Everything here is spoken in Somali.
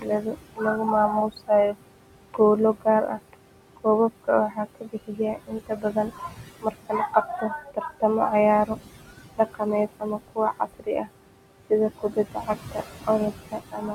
xaflado lagu maamuusayo guulo gaar ah koobabka waxaa la bixiyaa inta badan marka la qabto tartamo cayaaro dhaqameed ama kuwa casri ah sida kubadda cagta orodka ama